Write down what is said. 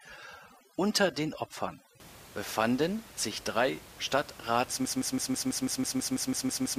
Unter den Opfern befanden sich drei Stadtratsmitglieder